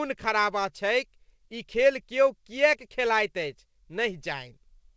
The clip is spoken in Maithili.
खराबा छैक। ई खेल क्यौ किएक खेलाइत अछि, नहि जानि?